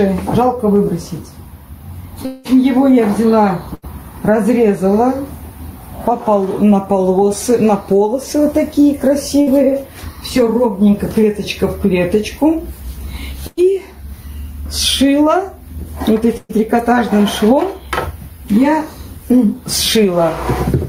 жалко выбросить. И, общем, его я взяла, разрезала по пол, на, полосы, на полосы вот такие красивые. Все ровненько, клеточка в клеточку. И сшила вот этим трикотажным швом. Я сшила